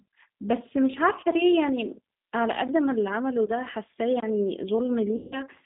بس مش عارفة ليه يعني على قد ما اللي عمله ده حاساه يعني ظلم ليها